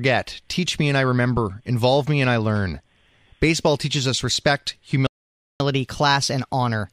forget. Teach me and I remember. Involve me and I learn. Baseball teaches us respect, humility, class, and honor.